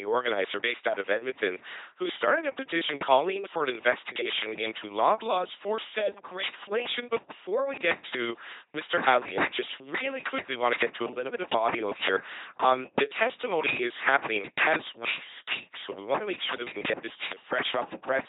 organizer based out of Edmonton who started a petition calling for an investigation into Loblaws for said greedflation. But before we get to Mr. Ali, I just really quickly want to get to a little bit of audio here. Um, the testimony is happening as we speak, so we want to make sure that we can get this to you fresh off the press,